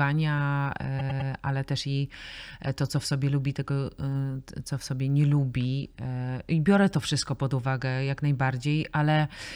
oczekiwania, e, ale też i e, to, co w sobie lubi, tego, y, co w sobie nie lubi. I biorę to wszystko pod uwagę jak najbardziej, ale